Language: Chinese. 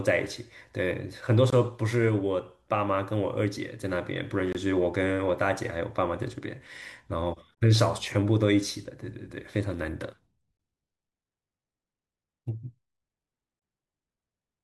在一起。对，很多时候不是我爸妈跟我二姐在那边，不然就是我跟我大姐还有爸妈在这边，然后很少全部都一起的。对对对，非常难得。